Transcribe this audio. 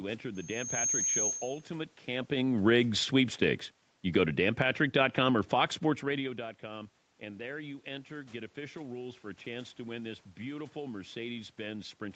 you entered the Dan Patrick Show Ultimate Camping Rig Sweepstakes. You go to danpatrick.com or foxsportsradio.com, and there you enter, get official rules for a chance to win this beautiful Mercedes Benz Sprinter